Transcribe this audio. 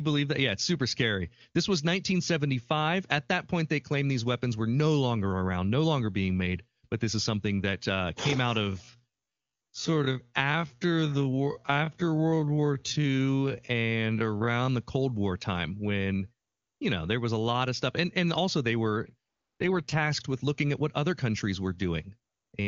believe that? Yeah, it's super scary. This was 1975. At that point, they claimed these weapons were no longer around, no longer being made. But this is something that uh, came out of sort of after the war, after World War II and around the Cold War time when you know there was a lot of stuff, and and also they were they were tasked with looking at what other countries were doing